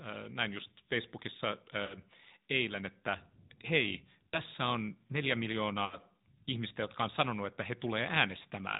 Näin just Facebookissa eilen, että hei, tässä on neljä miljoonaa ihmistä, jotka on sanonut, että he tulee äänestämään.